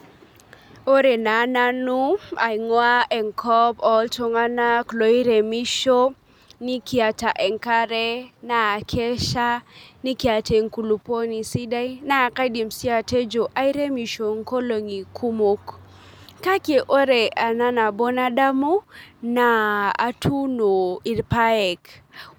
Ore naa nanu aing'ua enkop oltung'anak loiremisho nikiata enkare naa kesha nikiata enkulupuoni sidai naa kaidim sii atejo airemisho inkolong'i kumok kake ore ena nabo nadamu naa atuuno irpayek